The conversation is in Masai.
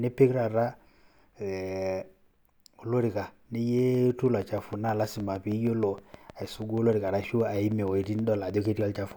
nipik taata ee olorika neyietu ilo chafu naa lasima piiyiolo ai sugua olorika ashu aimie iwuejitin niyiolo ajo ketii olchafu.